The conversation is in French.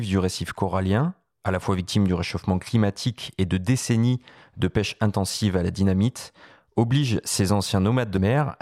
du récif corallien, à la fois victime du réchauffement climatique et de décennies de pêche intensive à la dynamite, oblige ces anciens nomades de mer